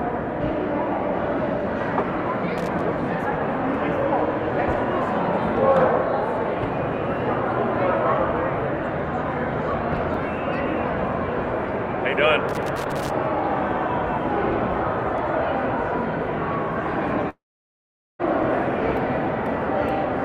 Hey, done.